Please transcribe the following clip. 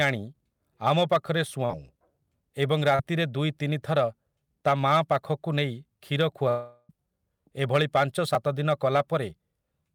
ଆଣି ଆମ ପାଖରେ ସୁଆଉଁ ଏବଂ ରାତିରେ ଦୁଇ ତିନି ଥର ତା ମାଁ ପାଖକୁ ନେଇ କ୍ଷୀର ଖୁଆଉ । ଏଭଳି ପାଞ୍ଚ ସାତ ଦିନ କଲା ପରେ